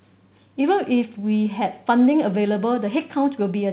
even if we had funding available the headcount will be a